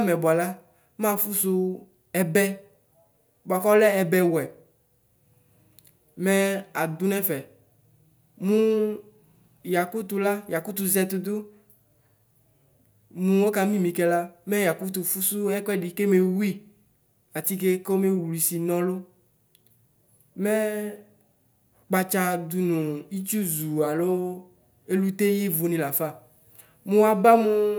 amɛ buala nafusu ɛbɛ buaku ɔlɛ ɛbɛwɛ mɛ adunu ɛfɛ mu yakutula yakutu zɛtudu mu ɔka mimi kɛla mɛyakutu fusu ɛkuɛdi keme wui atike kɔmewlisɩ nɔlu mɛ kpatsa adunu itsuzu alo elute ivʋni lafa mu waba mʋ.